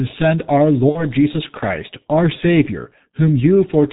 send our Lord Jesus Christ, our Savior, whom you foretold